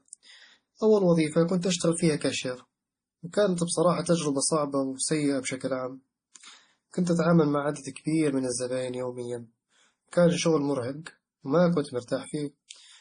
أول وظيفة كنت أشتغل فيها كاشير، وكانت بصراحة تجربة صعبة وسيئة بشكل عام كنت أتعامل مع عدد كبير من الزباين يوميًا، وكان الشغل مرهق وما كنت مرتاح فيه